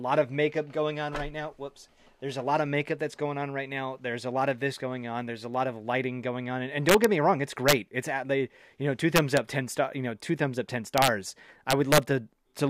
lot of makeup going on right now whoops there's a lot of makeup that's going on right now. There's a lot of this going on. There's a lot of lighting going on. And, and don't get me wrong, it's great. It's at the you know two thumbs up ten star. You know two thumbs up ten stars. I would love to to